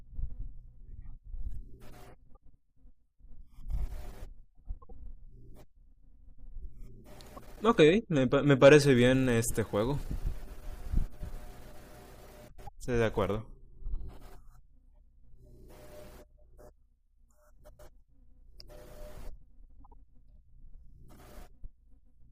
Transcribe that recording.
ok, me, pa- me parece bien este juego. Estoy de acuerdo.